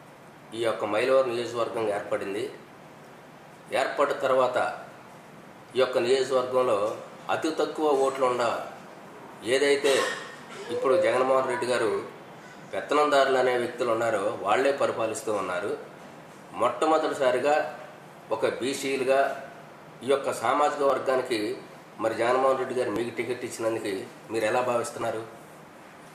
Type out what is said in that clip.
ఈ యొక్క మైలవరం నియోజకవర్గం ఏర్పడింది ఏర్పడిన తర్వాత ఈ యొక్క నియోజకవర్గంలో అతి తక్కువ ఓట్లు ఉన్న ఏదైతే ఇప్పుడు జగన్మోహన్ రెడ్డి గారు పెత్తనందారులు అనే వ్యక్తులు ఉన్నారో వాళ్లే పరిపాలిస్తూ ఉన్నారు మొట్టమొదటిసారిగా ఒక బీసీలుగా ఈ యొక్క సామాజిక వర్గానికి మరి జగన్మోహన్ రెడ్డి గారు మీకు టికెట్ ఇచ్చినందుకు మీరు ఎలా భావిస్తున్నారు